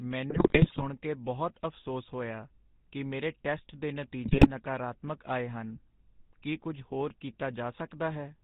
ਮੈਨੂੰ ਇਹ ਸੁਣ ਕੇ ਬਹੁਤ ਅਫ਼ਸੋਸ ਹੋਇਆ ਕਿ ਮੇਰੇ ਟੈਸਟ ਦੇ ਨਤੀਜੇ ਨਕਾਰਾਤਮਕ ਆਏ ਹਨ। ਕੀ ਕੁੱਝ ਹੋਰ ਕੀਤਾ ਜਾ ਸਕਦਾ ਹੈ?